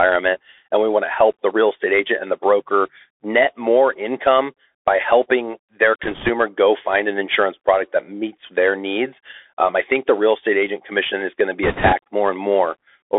environment. And we want to help the real estate agent and the broker net more income by helping their consumer go find an insurance product that meets their needs. Um, I think the real estate agent commission is going to be attacked more and more over